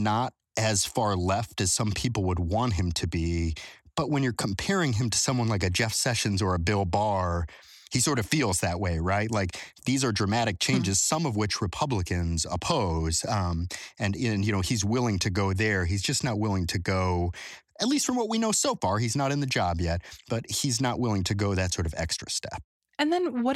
not as far left as some people would want him to be. But when you're comparing him to someone like a Jeff Sessions or a Bill Barr, he sort of feels that way, right? Like these are dramatic hmm. changes, mm-hmm. some of which Republicans oppose, um, and and you know he's willing to go there. He's just not willing to go. At least from what we know so far, he's not in the job yet, but he's not willing to go that sort of extra step. And then what